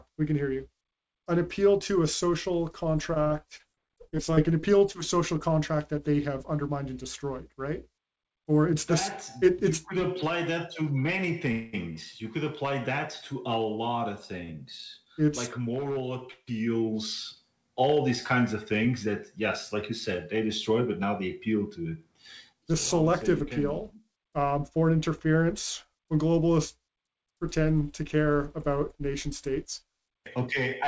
We can hear you. An appeal to a social contract. It's like an appeal to a social contract that they have undermined and destroyed, right? Or it's this. It, it's, you could apply that to many things. You could apply that to a lot of things, it's, like moral appeals, all these kinds of things that, yes, like you said, they destroy, but now they appeal to it. The so selective appeal, can... um, foreign interference, when globalists pretend to care about nation states. Okay, I